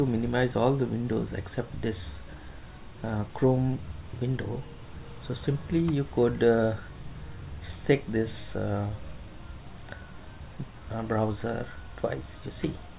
to minimize all the windows except this uh, Chrome window so simply you could uh, stick this uh, uh browser twice you see